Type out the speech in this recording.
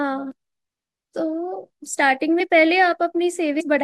हाँ तो स्टार्टिंग में पहले आप अपनी सेविंग्स